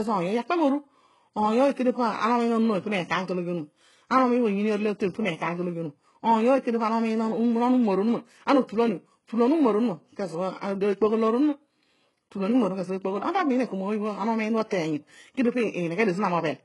pezo oiny ōoy akpe morugh. Oiy ōoy kedio ana umiin onan oiy puneekaiy tologhi onuma, ana umiin bho oiy anele atein puneekaiy talōor oyuma. Ibha ana umiin umor onuma puneekaiy tologhi onuma. Oiy ōoy kedio amiin onon umor onuma kedio otul anio. Tulan umor onuma kezo bhō aloor ōnuma. Ana ta miin eko mooiy bhō oteinyo kedio ana ovadio mobhel?